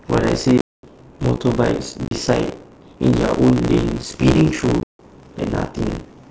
while I see motorbikes beside in their own lanes speeding through like nothing